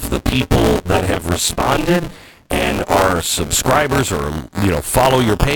the people that have responded and are subscribers or you know follow your page